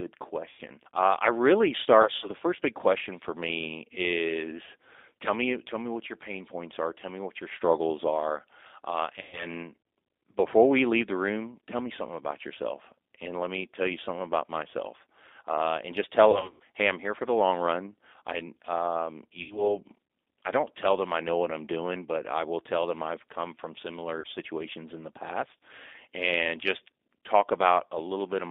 good question. Uh, I really start. So the first big question for me is, tell me tell me what your pain points are. Tell me what your struggles are, uh, and before we leave the room, tell me something about yourself, and let me tell you something about myself uh, and just tell them, hey, I'm here for the long run. I um, you will. I don't tell them I know what I'm doing, but I will tell them I've come from similar situations in the past, and just talk about a little bit of